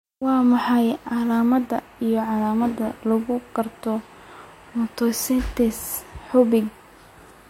Waa maxay calaamadaha iyo calaamadaha lagu garto mastocytosis xuubka?